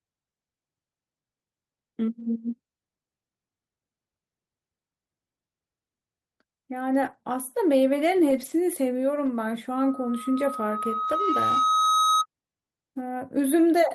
Hı hı. Yani aslında meyvelerin hepsini seviyorum ben. Şu an konuşunca fark ettim de. Ha, üzüm de